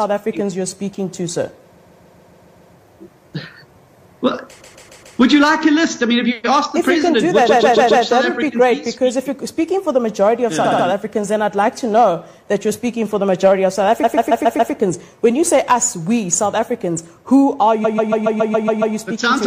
Africans you're speaking to, sir. Well, would you like a list? I mean, if you ask the if president, you can do that, that would be great. Because if you're speaking for the majority of yeah. South Africans, then I'd like to know that you're speaking for the majority of South Africans. When you say us, we South Africans, who are you speaking to?